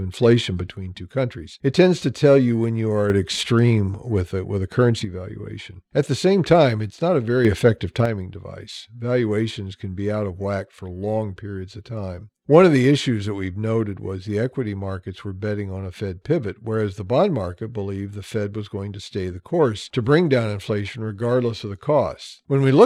inflation between two countries. It tends to tell you when you are at extreme with a, with a currency valuation. At the same time, it's not a very effective timing device. Valuations can be out of whack for long periods of time. One of the issues that we've noted was the equity markets were betting on a Fed pivot, whereas the bond market believed the Fed was going to stay the course to bring down inflation regardless of the costs. When we looked